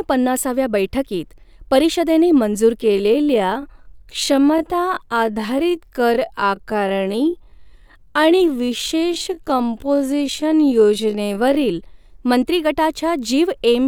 एकोणपन्नासाव्या बैठकीत परिषदेने मंजूर केलेल्या क्षमता आधारित कर आकारणी आणि विशेष कंपोजिशन योजनेवरील मंत्री गटाच्या जीवएम